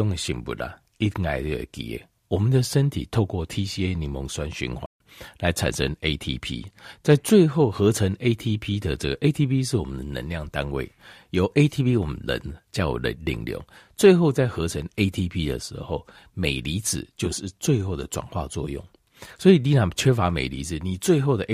的生物啦，应该就会记得。我们的身体透过 TCA 柠檬酸循环来产生 ATP，在最后合成 ATP 的这个 ATP 是我们的能量单位。由 ATP 我们人叫“人顶流”，最后在合成 ATP 的时候，镁离子就是最后的转化作用。所以，你如缺乏镁离子，你最后的